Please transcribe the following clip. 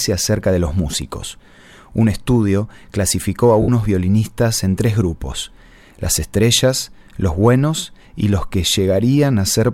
acerca de los músicos. Un estudio clasificó a unos violinistas en tres grupos, las estrellas, los buenos y los que llegarían a ser